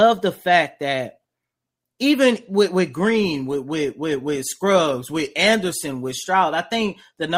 the fact that even with, with Green, with, with, with with Scruggs, with Anderson, with Stroud, I think the